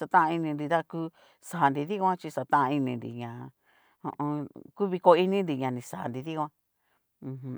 xatán ininri ta ku xanri dikan chi nixatan ininri ña ho o on. ku vikoininri ña xanri dikuan u jum.